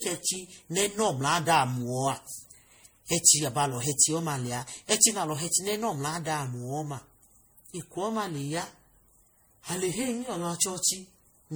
kẹchi nẹnọ mladawọ muyọ a, echi abalọ hẹchi ọma lẹa, echi nalọ hẹchi nẹnọ mladaọ muyọ ọma, eko ọma leya ale heyi nmiyọla ọchiọchi,